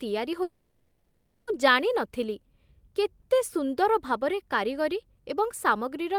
ତିଆରି ଜାଣି ନଥିଲି! କେତେ ସୁନ୍ଦର ଭାବରେ କାରିଗରୀ ଏବଂ ସାମଗ୍ରୀର